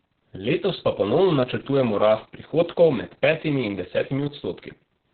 Letos pa ponovno načrtujemo rast prihodkov med petimi in desetimi odstotki.